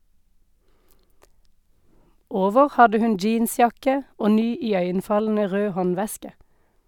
Over hadde hun jeansjakke og ny iøynefallende rød håndveske.